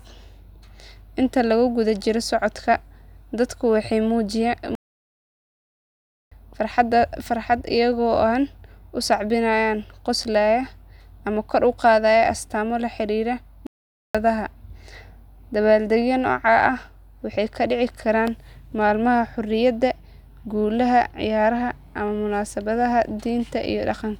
Inta lagu guda jiro socodka dadku waxay farxadooda iyaga oo u sacbinaya, qoslayaa, ama kor u qaadayaa astaamo la xiriira munaasabadda. Dabbaaldegyada noocaan ah waxay ka dhici karaan maalmaha xurriyadda, guulaha ciyaaraha, ama munaasabadaha diinta iyo dhaqanka.